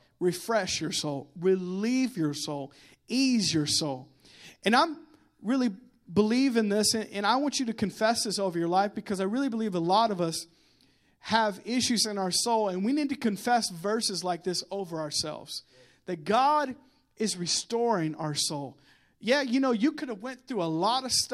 refresh your soul, relieve your soul, ease your soul. And I'm really believe in this, and, and I want you to confess this over your life because I really believe a lot of us have issues in our soul, and we need to confess verses like this over ourselves that God is restoring our soul. Yeah, you know, you could have went through a lot of